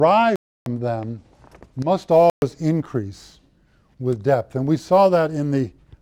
derived from them must always increase with depth. And we saw that in the